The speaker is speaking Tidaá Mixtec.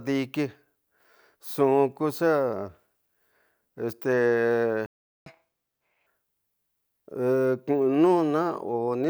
da’di’kina nxu ku xa este, ku nu a